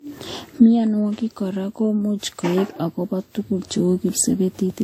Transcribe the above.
Mionwek kora ko much koek akopo tuguk cheu kipsebetit.